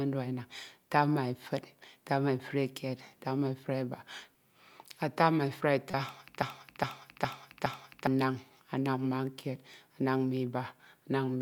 dupenañ, ata ma efud, ata ma efudekied, ata ma efudeba, ata ma efudeta, ata anañ. Anañ ma kied, anañ ma iba, anañ ma